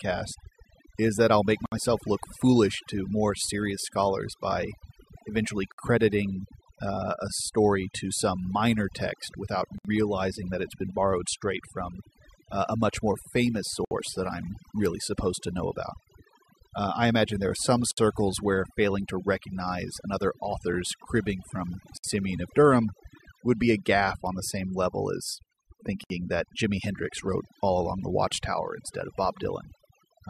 podcast is that I'll make myself look foolish to more serious scholars by eventually crediting uh, a story to some minor text without realizing that it's been borrowed straight from uh, a much more famous source that I'm really supposed to know about. Uh, I imagine there are some circles where failing to recognize another author's cribbing from Simeon of Durham would be a gaffe on the same level as thinking that Jimi Hendrix wrote All Along the Watchtower instead of Bob Dylan.